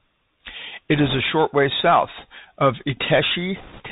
It is a short way south of Itezhi-Tezhi